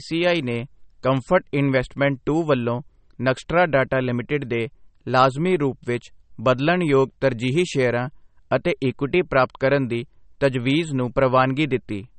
CCI ਨੇ comfort investment two ਵੱਲੋਂ Nxtra data limited ਦੇ ਲਾਜ਼ਮੀ ਰੂਪ ਵਿੱਚ ਬਦਲਣਯੋਗ ਤਰਜੀਹੀ ਸ਼ੇਅਰਾਂ ਅਤੇ ਇਕੁਇਟੀ ਪ੍ਰਾਪਤ ਕਰਨ ਦੀ ਤਜਵੀਜ਼ ਨੂੰ ਪ੍ਰਵਾਨਗੀ ਦਿੱਤੀ